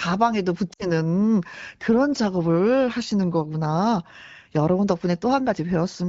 가방에도 붙이는 그런 작업을 하시는 거구나. 여러분 덕분에 또 한 가지 배웠습니다.